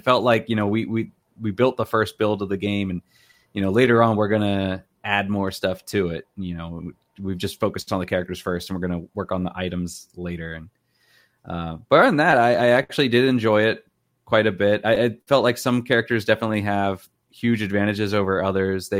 felt like you know we we we built the first build of the game, and you know later on we're gonna add more stuff to it. You know we've just focused on the characters first, and we're gonna work on the items later and uh, but other than that, I, I, actually did enjoy it quite a bit. I, felt like some characters definitely have huge advantages over others. They